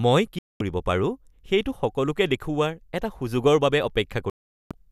মই কি কৰিব পাৰো সেইটো সকলোকে দেখুওৱাৰ এটা সুযোগৰ বাবে অপেক্ষা